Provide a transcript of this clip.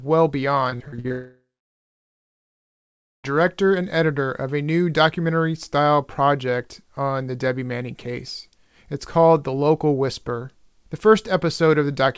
well beyond her years director and editor of a new documentary style project on the Debbie Manning case. It's called The Local Whisper. The first episode of the